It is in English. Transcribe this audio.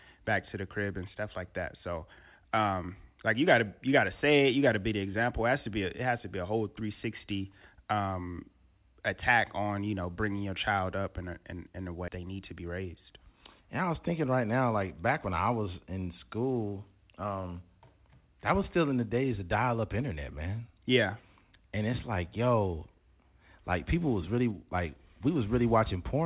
back to the crib and stuff like that. So um, like you gotta you gotta say it, you gotta be the example. It has to be a, it has to be a whole 360 um, attack on you know bringing your child up in a, in, in a way they need to be raised. Yeah, I was thinking right now, like back when I was in school, um, that was still in the days of dial up internet, man. Yeah. And it's like, yo, like people was really like we was really watching porn